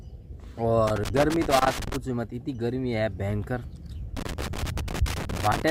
और गर्मी तो आज पूछो मत इतनी गर्मी है भयंकर बाटेर